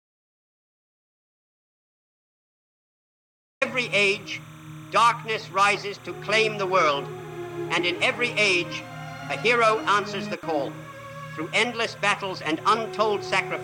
every age, darkness rises to claim the world and in every age, a hero answers the call. Through endless battles and untold sacrifice,